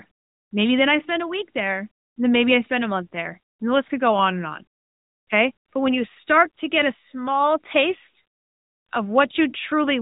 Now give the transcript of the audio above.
Maybe then I spend a week there. And then maybe I spend a month there. And the list could go on and on. Okay. But when you start to get a small taste of what you truly